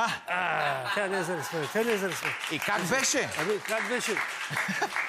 а тя не е за Тя не е за И как беше? Ами, как беше?